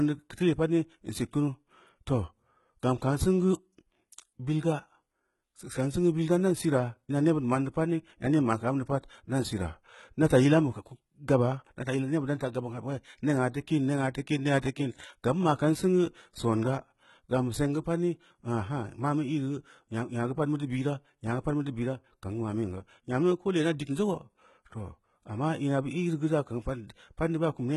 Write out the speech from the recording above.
tu le pa’at i sitkunu toh gam ka’an sengu’u bilga-kaa’n sengu’u bilga sai in dan kun si’ɨra ina nebit ma’an gu pa’at da kun si’i’ra inanebit ma’an gu pa’at da ni maŋgu am ou pa’at ən dan si’ira ndata yil ambu geba ndata nebit ndata gaba ne’a’ tu kin-ne’a tu kin ngam mma kan sengu’u songa’a gam sengu’u pa’at ni ahan ma mu i’ gunyamgu pa’at mutu bira’a-nyamyu pa’at mutu bira’a’ ka’an mamin ga’a nyam niŋ kole da diŋ zogoó’ toh amma ina bu i’ru ga da ken kpan pa’at ne ba’a kum